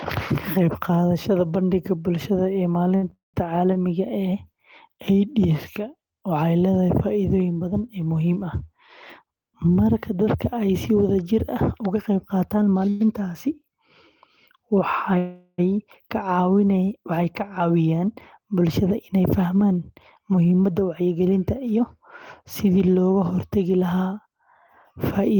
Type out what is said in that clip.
qaybqaadashada bandhigga bulshada ee Maalinta Caalamiga ah ee AIDS-ka waxay leedahay faa’iidooyin badan oo muhiim ah. Marka dadka ay si wadajir ah uga qeyb qaataan maalintaasi, waxay ka caawiyaan bulshada inay fahmaan muhiimadda wacyigelinta iyo sidii looga hortagi lahaa faafidda